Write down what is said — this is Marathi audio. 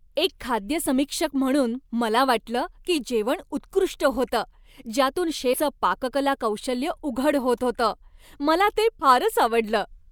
एक खाद्य समीक्षक म्हणून, मला वाटलं की जेवण उत्कृष्ट होतं, ज्यातून शेफचं पाककला कौशल्य उघड होत होतं. मला ते फारच आवडलं.